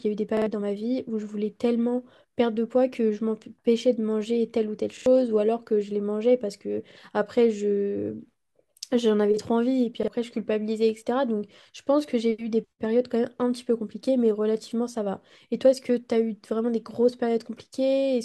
il y a eu des périodes dans ma vie où je voulais tellement perdre de poids que je m'empêchais de manger telle ou telle chose, ou alors que je les mangeais parce que après, je j'en avais trop envie et puis après, je culpabilisais, etc. Donc, je pense que j'ai eu des périodes quand même un petit peu compliquées, mais relativement, ça va. Et toi, est-ce que tu as eu vraiment des grosses périodes compliquées? Est-ce